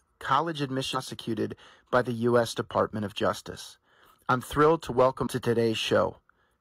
college admission prosecuted by the U.S. Department of Justice. I'm thrilled to welcome to today's show.